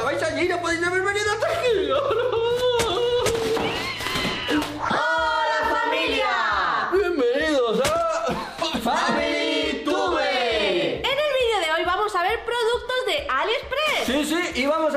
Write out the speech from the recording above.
estabais allí, no podéis haber venido hasta aquí. Sí, sí, y vamos